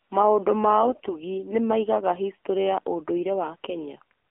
Maũndũ ma ũtugi nĩ maigaga historĩ ya ũndũire wa Kenya.